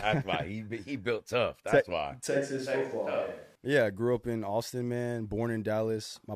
That's why he he built tough. That's why. Texas, Texas football. tough. Yeah. Yeah, I grew up in Austin, man. Born in Dallas. My